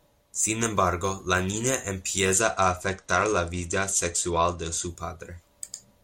Sin embargo, la niña empieza a afectar la vida sexual de su padre.